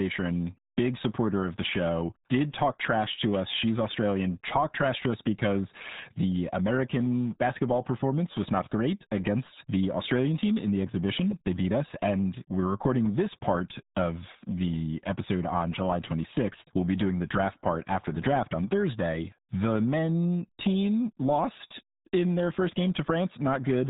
patron, big supporter of the show, did talk trash to us. She's Australian, talked trash to us because the American basketball performance was not great against the Australian team in the exhibition. They beat us, and we're recording this part of the episode on July 26th. We'll be doing the draft part after the draft on Thursday. The men team lost in their first game to France, not good,